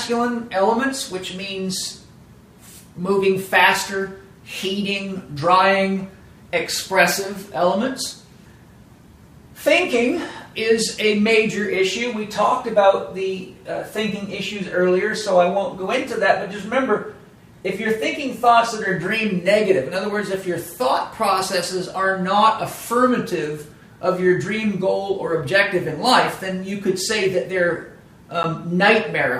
masculine elements, which means moving faster, heating, drying, expressive elements. Thinking is a major issue. We talked about the uh, thinking issues earlier, so I won't go into that, but just remember, if you're thinking thoughts that are dream negative, in other words, if your thought processes are not affirmative of your dream goal or objective in life, then you could say that they're um, nightmare